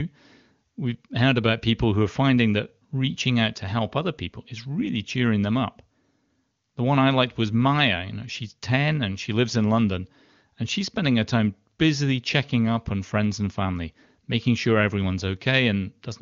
We've heard about people who are finding that reaching out to help other people is really cheering them up. The one I liked was Maya. You know, she's 10 and she lives in London, and she's spending her time busily checking up on friends and family, making sure everyone's okay and doesn't